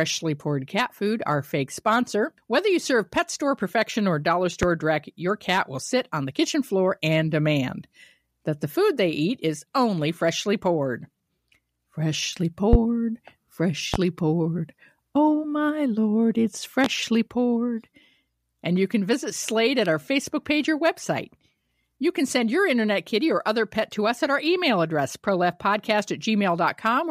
Freshly Poured Cat Food, our fake sponsor. Whether you serve pet store perfection or dollar store dreck, your cat will sit on the kitchen floor and demand that the food they eat is only freshly poured. Freshly poured, freshly poured. Oh my lord, it's freshly poured. And you can visit Slade at our Facebook page or website. You can send your internet kitty or other pet to us at our email address, proleftpodcast at gmail.com,